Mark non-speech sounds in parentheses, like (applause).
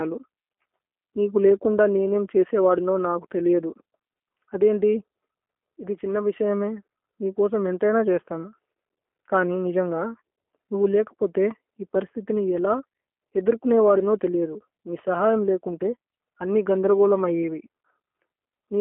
Hello. നി കു ലേകുന്ദ നേ ഏനേഅമേ ഛേശേ വദി നോ നാകു തേലി ഏദു അദി ഇതി ജിന്ന്ന വിസയമേ നി കോസ മേന്ഥ ഏന। (hesitation) ഛേശ്ഥാന് കനി നിജന്ഗ। നുഗു ലേകുപോ തേ ഇ പരിസ്തിതി നി യേല। ഏദുര്കുനേ വദി നോ തേലി ഏദു നി സഹയമ്। ലേകുന്ധേ അന്നി ഗന്ദ്രഗോല മയേവി നി